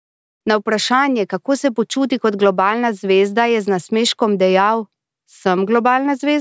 Na vprašanje, kako se počuti kot globalna zvezda, je z nasmeškom dejal: "Sem globalna